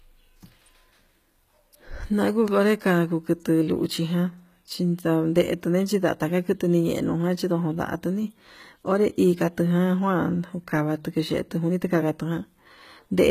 najuju nikanrá ndichi luchi na'a chundetuni chindata ndejutu niñenujan ndajikunu nratuni onre hí dantujuan njuan, natujavatu yetuu nakujavatu jan